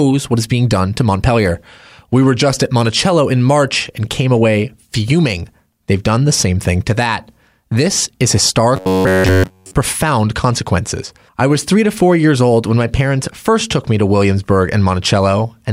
what is being done to Montpelier. We were just at Monticello in March and came away fuming. They've done the same thing to that. This is historical erasure with profound consequences. I was three to four years old when my parents first took me to Williamsburg and Monticello, and